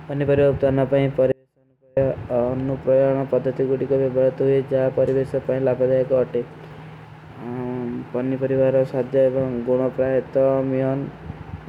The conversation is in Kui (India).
ହୁଏ